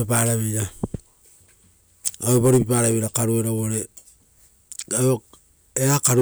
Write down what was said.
ruipaparaveira. Auepa ruipaparaveira karuvera uvare eva